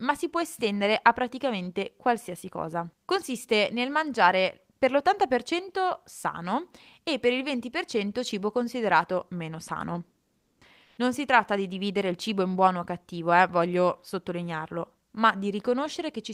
ma si può estendere a praticamente qualsiasi cosa. Consiste nel mangiare per l'80% sano e per il 20% cibo considerato meno sano. Non si tratta di dividere il cibo in buono o cattivo, eh, voglio sottolinearlo, ma di riconoscere che ci